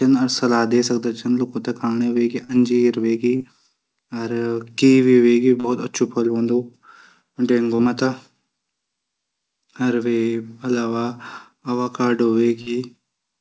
छन सलाद दे सकदा छन अंज वेगे कीवी वेगे अछू फल हूदू। डेंगू मत त अरबी हलवा